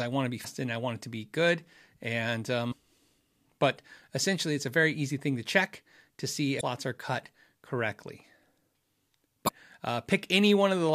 I want to be fast and I want it to be good. And um, but essentially, it's a very easy thing to check to see slots are cut correctly. uh, pick any one of the